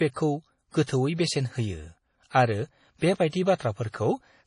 फिडबेकखौ गोथौवै बेसेन होयो आरो बे बायदि बाथ्राफोरखौ